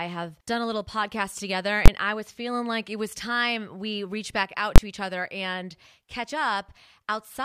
have done a little podcast together. And I was feeling like it was time we reach back out to each other and catch up outside